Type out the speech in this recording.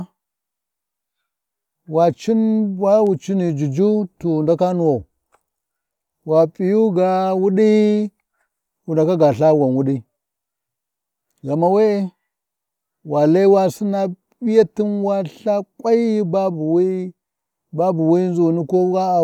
iwa cin bawucini juju, to tuwu ndaka nuwau, wa p’iyuga wusi, wundaka ga Lta ga wuri, ghama we-e, wa lai wa sina p’iyatin wa Ltha kwanyi babu wi nʒu babu wi